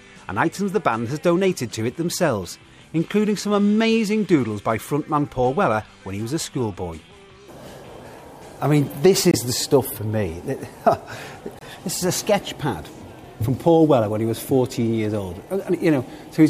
and items the band has donated to it themselves, including some amazing doodles by frontman Paul Weller when he was a schoolboy. I mean, this is the stuff for me. This is a sketch pad from Paul Weller when he was 14 years old. And, you know, so he's